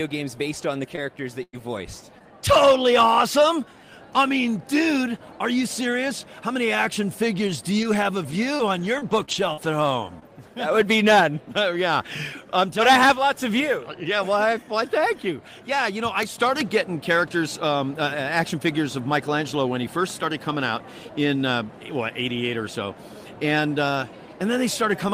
games based on the characters that you voiced? Totally awesome. I mean, dude, are you serious? How many action figures do you have of you on your bookshelf at home? That would be none. Oh, yeah, um, but I have lots of you. Uh, yeah, well, I, well, thank you. Yeah, you know, I started getting characters, um, uh, uh, action figures of Michelangelo when he first started coming out in uh, '88 or so, and. Uh, and then they started coming